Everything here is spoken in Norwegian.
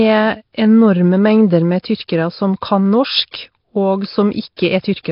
med enorme mengder med tyrkere som kan norsk, og som ikke er tyrkere